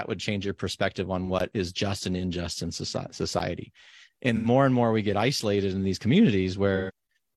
would change your perspective on what is just and unjust in society. And more and more we get isolated in these communities where